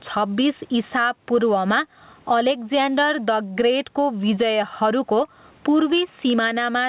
छब्बिस इसापूर्वमा Alexander the ग्रेटको विजयहरूको पूर्वी सिमानामा